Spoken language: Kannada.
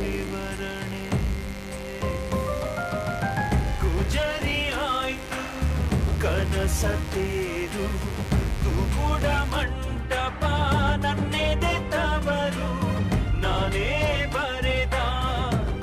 ವಿವರಣೆ ಗುಜರಿ ಆಯ್ತು ಕನಸತೇರು